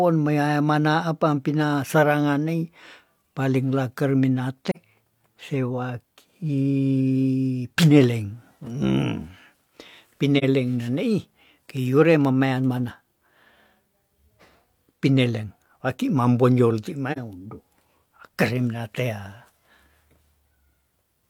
mea mana apa pina sarangan nei paling blaker minate sewaki pineleng hem pineleng neih kei yure memean mana, pineleng waki imam bonjol ti maeng akerim mina tea,